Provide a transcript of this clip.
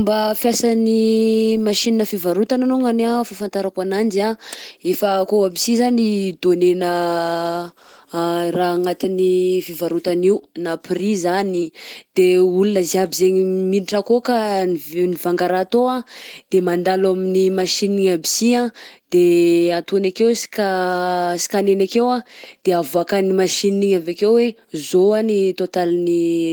fomba fiasan'ny machine fivarotana alongany anh fahanfantarako ananjy anh, efa akao aby si zany donnée-nà raha agnatin'ny fivarotana any io, na prix zany, de olona ziaby zaigny miditra akao ka niv- nivanga raha tao anh de mandalo amin'ny machine i aby si anh de ataony akeo sca- scanner-ny akeo anh de avoakan'ny machine igny avy akeo hoe izao ny tôtalin'ny